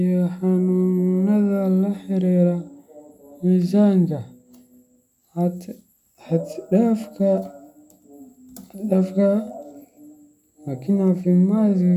iyo xanuunnada la xiriira miisaanka xad dhaafka ah. Laakiin caafimaadka